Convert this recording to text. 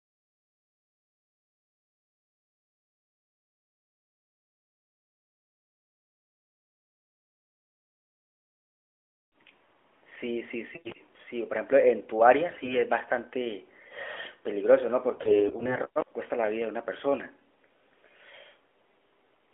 Sí, sí, sí, sí. Por ejemplo, en tu área sí es bastante peligroso, ¿no? Porque un error cuesta la vida de una persona.